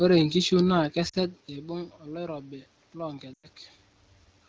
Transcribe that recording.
ore inkishu naa kesej eibong oloirobi loo nkejek